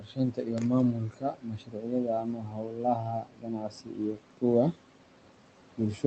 qorsheynta iyo maamulka mashruucyada ama hawlaha ganacsi iyo kuwa bulsho.